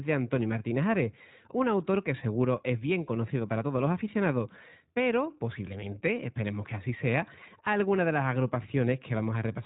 de Antonio Martínez Ares, un autor que seguro es bien conocido para todos los aficionados, pero posiblemente, esperemos que así sea, algunas de las agrupaciones que vamos a repasar